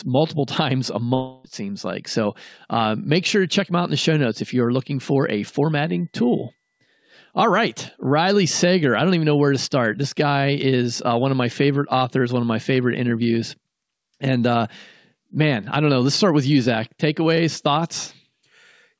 multiple times a month. It seems like so. Uh, make sure to check them out in the show notes if you are looking for a formatting tool. All right, Riley Sager. I don't even know where to start. This guy is uh, one of my favorite authors. One of my favorite interviews. And uh, man, I don't know. Let's start with you, Zach. Takeaways, thoughts.